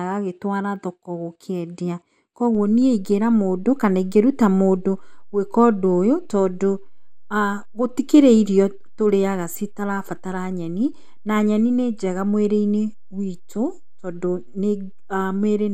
agagĩtwara thoko gũkĩendia. Kũoguo niĩ ingĩra mũndũ kana ingĩruta mũndũ gwĩka ũndũ ũyũ tondũ gũtikĩrĩ irio tũrĩaga citarabatara nyeni na nyeni nĩ njega mwĩrĩ-inĩ witũ tondũ mĩrĩ